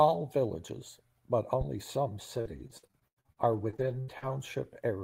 All villages, but only some cities, are within township